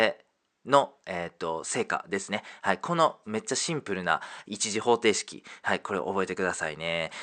のえっ、ー、と、成果ですね。はい。このめっちゃシンプルな一次方程式。はい。これ覚えてくださいね。